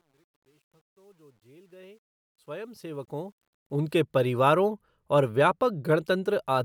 मृत देशभक्तों, जो जेल गए, स्वयंसेवकों, उनके परिवारों और व्यापक गणतंत्र